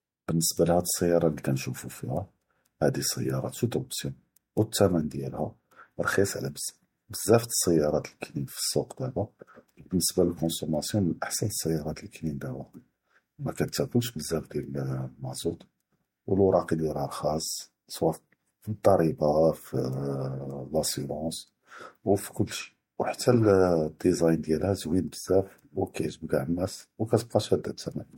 באלניסבה להאד סיארה לי כנהשוף פיהא האד סיארה טוט אובסיונ ו אלתמנ דיאלהא רכ’יס עלא בז בזאף אלסיארות לי כאיןין פי אלסוק דאבא, ובאלניסבה לקונסומאסיון מן אהסן סיארות לי כאיןין דאבא מא כתכ’לש בזאף דיאל מזואוט ולוראקי דיאלהא רכ’אס סווא פ פי דריבה פ לאסירונס ו פ כולשי, וחתאל דיזיין דיאלהא זוין בזאף ו כ יע’ג’ב קאל אנאס, ו כתבקא שדה אלתמנ.